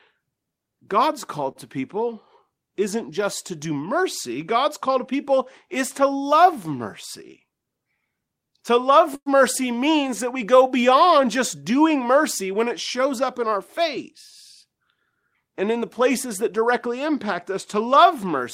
God's call to people isn't just to do mercy, God's call to people is to love mercy. To love mercy means that we go beyond just doing mercy when it shows up in our face and in the places that directly impact us. To love mercy